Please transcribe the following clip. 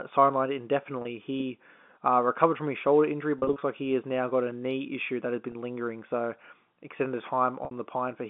sidelined indefinitely. He uh, recovered from his shoulder injury, but looks like he has now got a knee issue that has been lingering, so extended time on the pine for